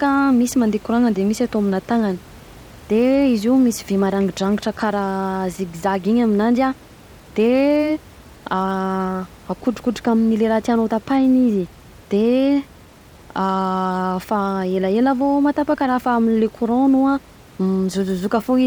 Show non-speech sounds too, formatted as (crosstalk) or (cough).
ndreka, misy mandeha couragna de misy atao aminà tana de izy io misy vy marangidrangitra karaha zigzag iny aminanjy an, de (hesitation) akotrokotroka amle rah tianao tapahina izy de (hesitation) fa elaela vao matapaka raha, fa amle courant anao an mizozozoka fogna